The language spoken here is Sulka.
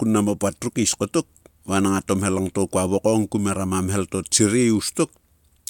kun mnam o papat ruk is kotok, vanang a tomhel langto kua vokong ku meram a mhel to tsir e us tok,